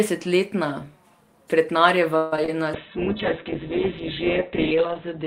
Triinštiridesetletna Pretnarjeva je na smučarski zvezi že prijela za